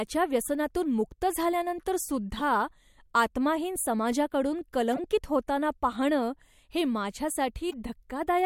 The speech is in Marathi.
त्याच्या व्यसनातून मुक्त झाल्यानंतरसुद्धा आत्माहीन समाजाकडून कलंकित होताना पाहणं हे माझ्यासाठी धक्कादायक